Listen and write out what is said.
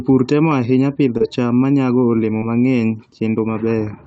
Jopur temo ahinya pidho cham ma nyago olemo mang'eny kendo mabeyo.